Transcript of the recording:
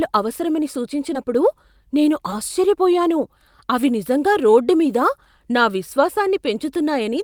అవసరమని సూచించినప్పుడు నేను ఆశ్చర్యపోయాను. అవి నిజంగా రోడ్డు మీద నా విశ్వాసాన్ని పెంచుతున్నాయని